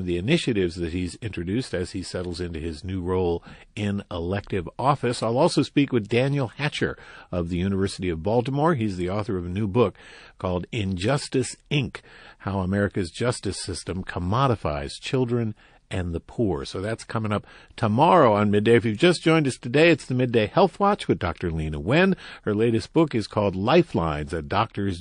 of the initiatives that he's introduced as he settles into his new role in elective office. I'll also speak with Daniel Hatcher of the University of Baltimore. He's the author of a new book called Injustice Inc how America's Justice System Commodifies Children and the Poor. So that's coming up tomorrow on Midday. If you've just joined us today, it's the Midday Health Watch with Dr. Leana Wen. Her latest book is called Lifelines A Doctor's